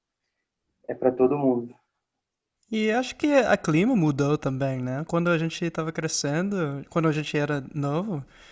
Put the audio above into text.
é para todo mundo. E acho que a clima mudou também, né? Quando a gente estava crescendo, quando a gente era novo,